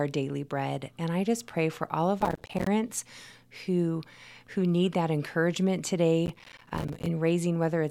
our daily bread. And I just pray for all of our parents who who need that encouragement today um, in raising whether it's